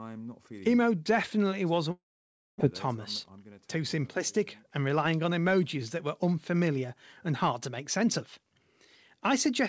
I, am not feeling. Emo definitely wasn't for Thomas. I'm, I'm Too simplistic and relying on emojis that were unfamiliar and hard to make sense of. I suggested